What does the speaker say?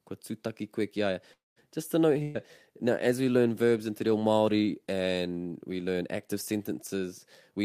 Qua tutaki que kiaia? Just a note here. Now, as we learn verbs in Te Reo Māori and we learn active sentences, we